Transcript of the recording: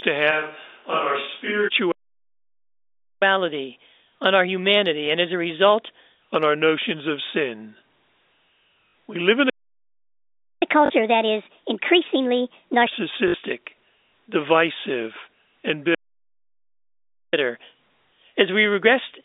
to have on our spirituality on our humanity and as a result on our notions of sin. We live in a culture that is increasingly narcissistic, divisive, and bitter. As we regress,